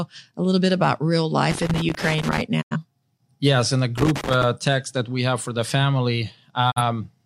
a little bit about real life in the Ukraine right now? Yes, in the group uh, text that we have for the family, um,